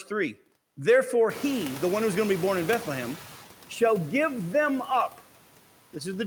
3. Therefore, he, the one who's going to be born in Bethlehem, shall give them up. This is the